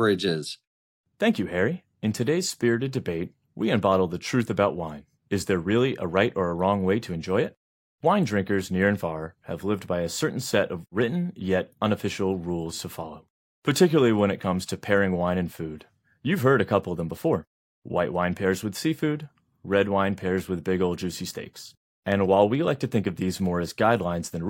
beverages. Thank you, Harry. In today's spirited debate, we unbottle the truth about wine. Is there really a right or a wrong way to enjoy it? Wine drinkers near and far have lived by a certain set of written yet unofficial rules to follow, particularly when it comes to pairing wine and food. You've heard a couple of them before. White wine pairs with seafood, red wine pairs with big old juicy steaks. And while we like to think of these more as guidelines than